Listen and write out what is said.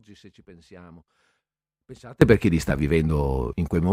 per chi li sta vivendo in quel